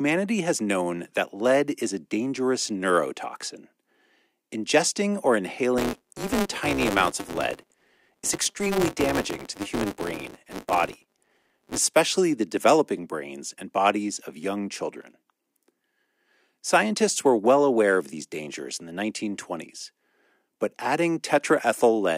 humanity has known that lead is a dangerous neurotoxin. Ingesting or inhaling even tiny amounts of lead is extremely damaging to the human brain and body, and especially the developing brains and bodies of young children. Scientists were well aware of these dangers in the 1920s but adding tetraethyl